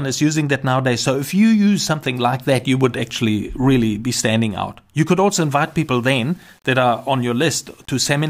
is using that nowadays. So if you use something like that, you would actually really be standing out. You could also invite people then that are on your list to seminars